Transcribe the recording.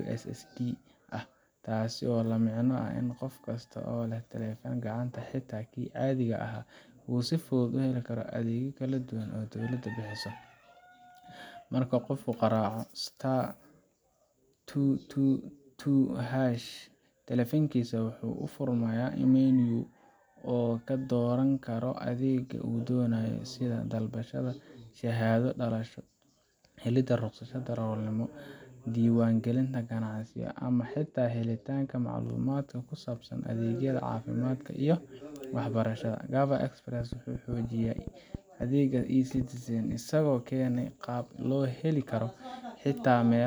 USSD ah, taasoo la micno ah in qof kasta oo leh taleefan gacanta, xitaa kii caadiga ahaa, uu si fudud u heli karo adeegyo kala duwan oo dowladda bixiso. Marka qofku garaaco star two two two harsh taleefankiisa, waxaa u furmaya menu uu ka dooran karo adeegga uu doonayo, sida dalbashada shahaado dhalasho, helidda rukhsadda darawalnimo, diiwaangelinta ganacsiyo, ama xitaa helitaanka macluumaad ku saabsan adeegyada caafimaadka iyo waxbarashada. Gava Express wuxuu xoojinayaa adeegga eCitizen, isagoo keenaya qaab loo heli karo xitaa